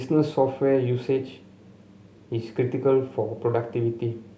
business software usage is critical for productivity